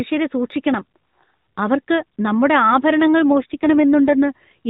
മനുഷ്യരെ സൂക്ഷിക്കണം. അവർക്ക് നമ്മടെ ആഭരണങ്ങൾ മോഷ്ടിക്കണം എന്നുണ്ടന്നു